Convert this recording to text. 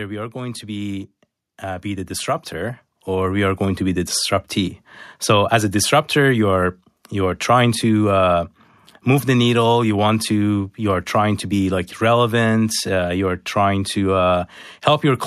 we are going to be uh, be the disruptor or we are going to be the disruptee. So as a disruptor, you are you are trying to uh, move the needle. You want to you are trying to be like relevant. Uh, you are trying to uh, help your